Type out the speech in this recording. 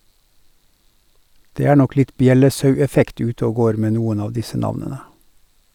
Det er nok litt bjellesaueffekt ute og går med noen av disse navnene.